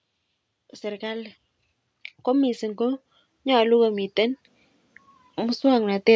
serkali. Ko mising ko nyolu komi muswagnatetab